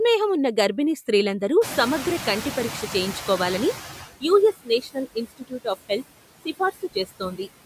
మధుమేహం ఉన్న గర్భిణీ స్త్రీలందరూ సమగ్ర కంటి పరీక్ష చేయించుకోవాలని US National Institute of Health సిఫార్సు చేస్తోంది.